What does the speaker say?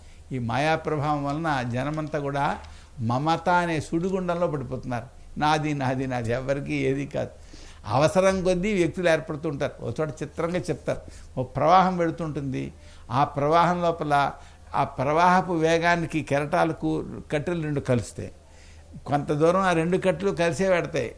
ఈ మాయా ప్రభావం వలన జనమంతా కూడా మమత అనే సుడిగుండంలో పడిపోతున్నారు నాది నాది నాది ఎవరికి ఏది కాదు అవసరం కొద్దీ వ్యక్తులు ఏర్పడుతుంటారు ఒక చోట చిత్రంగా చెప్తారు ఓ ప్రవాహం పెడుతుంటుంది ఆ ప్రవాహం లోపల ఆ ప్రవాహపు వేగానికి కెరటాలకు కట్టెలు రెండు కలుస్తాయి కొంత దూరం ఆ రెండు కట్టెలు కలిసే పెడతాయి